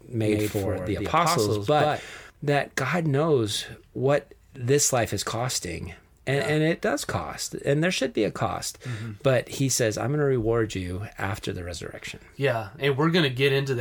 made for the apostles, but that God knows what this life is costing and, yeah. and it does cost, and there should be a cost. Mm-hmm. But he says, I'm going to reward you after the resurrection. Yeah. And we're going to get into